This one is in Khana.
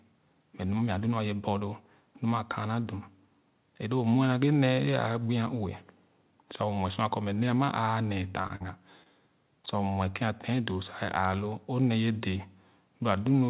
mɛ nu mɛ alu nu a ye bor loo nu ma kaona dum e lu muɛ naghe nee a aa gbia ue su o muɛ sua kɔ nee ama aa nee tanga sa o muɛ ken a ten doo ye ààloo o nee ye dɛɛ lo alumu